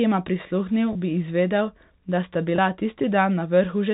jima prisluhnil, bi izvedel, da sta bila tisti dan na vrhu že